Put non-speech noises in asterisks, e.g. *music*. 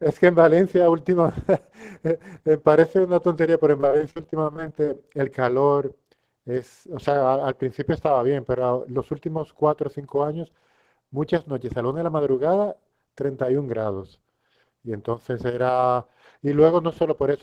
es que en Valencia última, *laughs* eh, eh, parece una tontería, pero en Valencia últimamente el calor es, o sea, a- al, principio estaba bien, pero a- los últimos cuatro o cinco años Muchas noches, a la una de la madrugada, 31 grados. Y entonces era... Y luego no solo por eso,